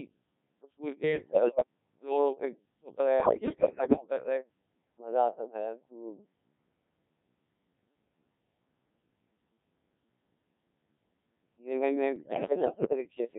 school के फ्लोरों पे छुप रहा है ये कर रहे वो कर रहे मजा आता था यार खूब नहीं भाई मैं मैं तो जाता था रिक्शे से